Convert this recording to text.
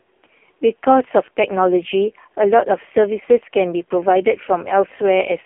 because of technology a lot of services can be provided from elsewhere as